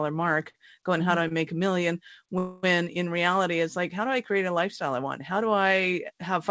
mark going, how do I mm-hmm. make a million? When in reality, it's like, how do I create a lifestyle I want? How do I have